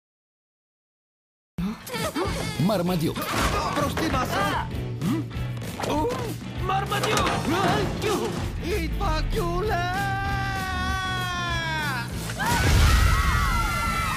лесно. Мармадюк. Прости, маса! Мармадюк! Идва Гюле!